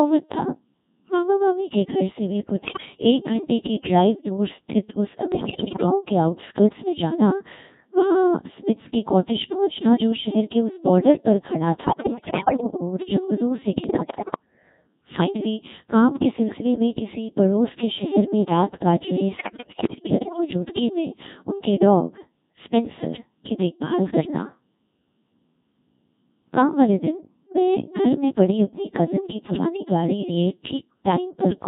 forward था मामा मामी के घर से भी कुछ एक घंटे की ड्राइव दूर स्थित उस अमेरिकी गांव के आउटस्कर्ट्स में जाना वहाँ स्मिथ्स के कॉटेज पहुँचना जो शहर के उस बॉर्डर पर खड़ा था जो चारों ओर जंगलों से घिरा था फाइनली काम के सिलसिले में किसी पड़ोस के शहर में रात काट रहे स्मिथ्स की गैर मौजूदगी में उनके डॉग स्पेंसर की देखभाल करना काम वाले दिन मैं घर में पड़ी अपनी कज़न की पुरानी गाड़ी लिए ठीक टाइम पर